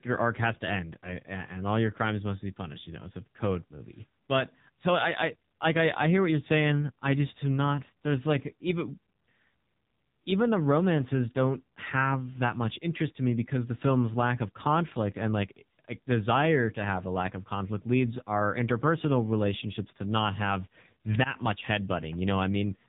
arc has to end, I, and all your crimes must be punished. You know, it's a code movie. But so I, I like I, I hear what you're saying. I just do not. There's like even even the romances don't have that much interest to me because the film's lack of conflict and like a desire to have a lack of conflict leads our interpersonal relationships to not have that much headbutting. You know, I mean,